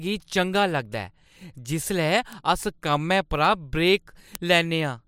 गी चंगा लगदा ऐ जिसलै अस कम्मै परा ब्रेक लैन्ने आं